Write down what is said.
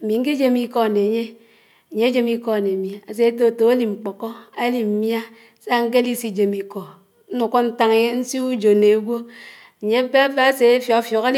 ámi ñkí Jémé íkó ñné ányé, ányé jém íkó ñné ámí ásé, tò tò áli mkpókó, áli mía sá áñkélisi jémíkó, ñnùkó ñnùkó ñtáñ ñsíò ùjò ñné ágwò ásé áfiófiók